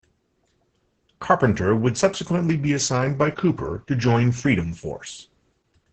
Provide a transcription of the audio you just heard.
Carpenter would subsequently be assigned by Cooper to join Freedom Force.